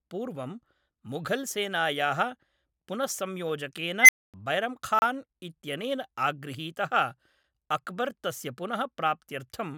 पूर्वं मुघल् सेनायाः पुनस्संयोजकेन बैरम् खान् इत्यनेन आगृहीतः अक्बर् तस्य पुनः प्राप्त्यर्थं